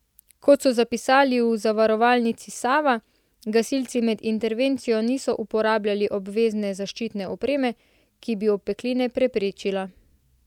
Kot so zapisali v Zavarovalnici Sava, gasilci med intervencijo niso uporabljali obvezne zaščitne opreme, ki bi opekline preprečila.